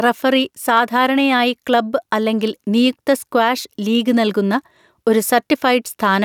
Referee സാധാരണയായി club അല്ലെങ്കിൽ നിയുക്ത സ്ക്വാഷ് ലീഗ് നൽകുന്ന ഒരു സർട്ടിഫൈഡ് സ്ഥാനമാണ്.